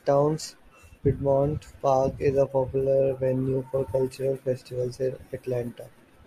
Midtown's Piedmont Park is a popular venue for cultural festivals in Atlanta.